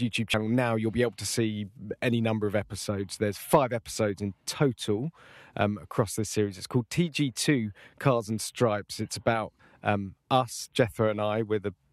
YouTube channel now, you'll be able to see any number of episodes. There's five episodes in total um, across this series. It's called TG2 Cars and Stripes. It's about um, us, Jethro and I, with a